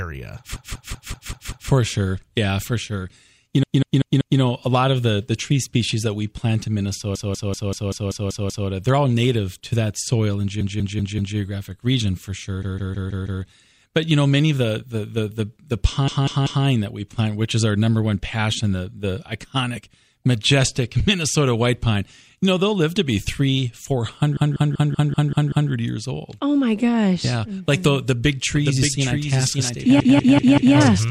area. For sure. Yeah, for sure. You know, a lot of the the tree species that we plant in Minnesota, they're all native to that soil and geographic region for sure. But you know, many of the the the the, the pine that we plant, which is our number one passion, the the iconic majestic Minnesota white pine. No, they'll live to be three, four hundred years old. Oh my gosh. Yeah. Mm-hmm. Like the the big trees you see in Itasca State yeah. Park. Mm-hmm.